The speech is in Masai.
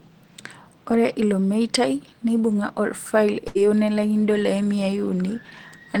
Ore ilo meitai neibunga orfail eyeu nelaki ndolai miyai uni (300)